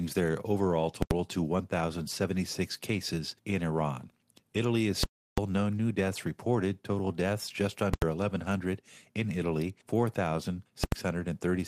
their overall total to 1,076 cases in Iran. Italy is stable, no new deaths reported, total deaths just under 1,100 in Italy, 4,636